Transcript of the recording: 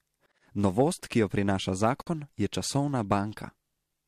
Novost, ki jo prinaša zakon, je časovna banka.